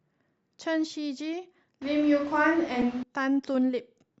Chen Shiji Lim Yew Kuan and Tan Thoon Lip